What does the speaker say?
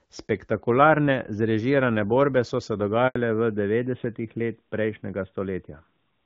Spektakularne zrežirane borbe so se dogajale v devetdesetih let prejšnjega stoletja.